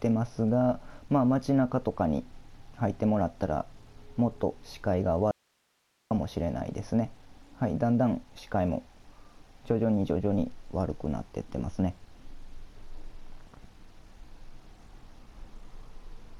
てますが、まあ、街中とかに入ってもらったらもっと視界が悪もしれないですね。はい、だんだん視界も徐々に徐々に悪くなってってますね。